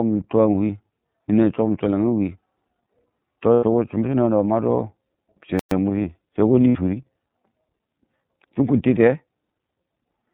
tʊwə ɪng wɪ tɔ shɪm bʊ shʊ nɛ wɔ nabba mang dʊ shɪrr a mʊr shɪ shɛ dɛ wini fɪrɪ shɪn kʊn titiyɔ